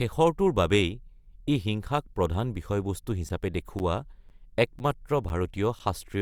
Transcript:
শেষৰটোৰ বাবেই, ই হিংসাক প্ৰধান বিষয়বস্তু হিচাপে দেখুওৱা একমাত্ৰ ভাৰতীয় শাস্ত্ৰীয়